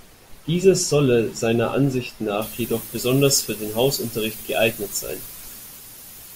Dieses solle seiner Ansicht nach jedoch besonders für den Hausunterricht geeignet sein.